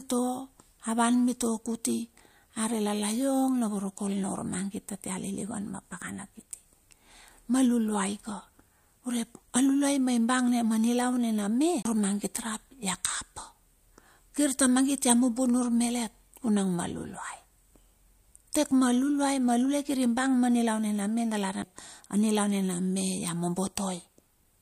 mitua, a wan mitu u kuti, a relela iong na vorokol na urmagit a tia lilivan ma pakana kiti. Ma luluai ka, urep a luluai maing bang me ma nilaun nena me, ur maget rap ia kapa, kirta magit a mumbunur malet vunang ma luluai. Dek ma luluai ma luluai kir i bang ma nilaun nena me dala ran mep anilaun nana me ia bobotoi,